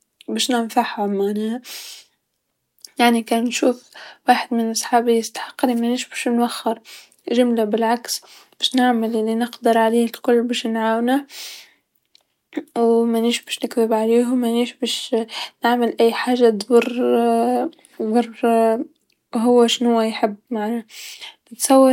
باش ننفعهم معناها، يعني كنشوف واحد من صحابي يستحقني منيش باش نوخر جمله بالعكس باش نعمل أني لنقدر عليه الكل باش نعاونه، و مانيش باش نكذب عليه و مانيش باش نعمل أي حاجه تضر ور هو شنوا يحب نتصور